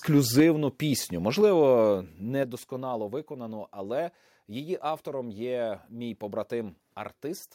ексклюзивну пісню. Можливо, не досконало виконану, але її автором є мій побратим артист,